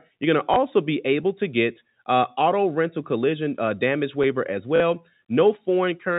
You're going to also be able to get uh, auto rental collision uh, damage waiver as well. No foreign